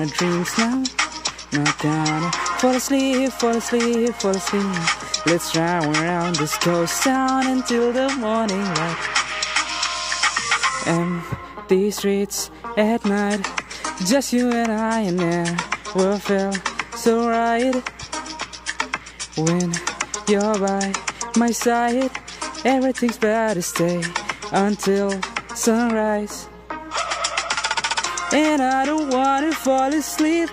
dreams now. Not down. Fall asleep, fall asleep, fall asleep. Let's drive around this ghost town until the morning light. Empty streets at night just you and I in there will feel so right when you're by my side. Everything's better stay until sunrise. And I don't wanna fall asleep